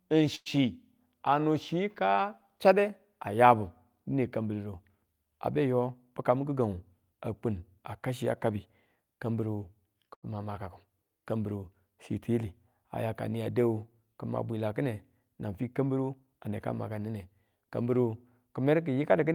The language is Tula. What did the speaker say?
n chi a no chi ka chade a yabu dine kambiru didu, a be yo bekamu kigang a kung ko kau chiya kabi kambiru kuma makaki, kambiru chi tiyili a ya ni a dau ki ma bwila kine nan fi kambiru a neko makan nine, kambiru ki medu ku yikadu